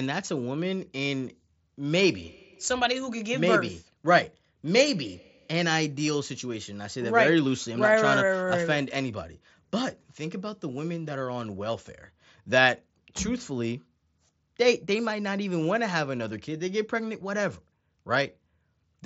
that's a woman in maybe somebody who could give maybe. Birth. Right. Maybe an ideal situation. I say that right. very loosely. I'm right, not trying right, to offend anybody. But think about the women that are on welfare that truthfully they they might not even want to have another kid. They get pregnant, whatever, right? The